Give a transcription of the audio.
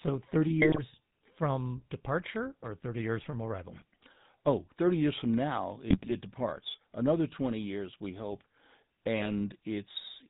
So 30 years from departure or 30 years from arrival? Oh, 30 years from now, it, it departs. Another 20 years, we hope, and it's